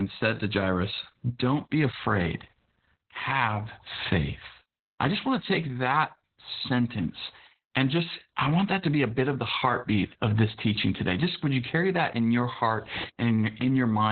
and said to Jairus, Don't be afraid. Have faith. I just want to take that sentence and just, I want that to be a bit of the heartbeat of this teaching today. Just would you carry that in your heart and in your mind